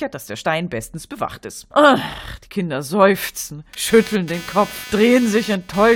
dass der Stein bestens bewacht ist. Ach, die Kinder seufzen, schütteln den Kopf, drehen sich enttäuscht